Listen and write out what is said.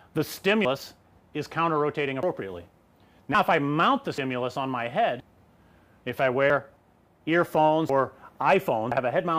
the stimulus is counter-rotating appropriately. Now if I mount the stimulus on my head, if I wear earphones or iPhones, have a head-mounted